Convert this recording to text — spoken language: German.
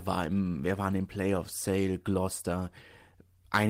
war im, wer war in den Playoff Sale, Gloucester, einige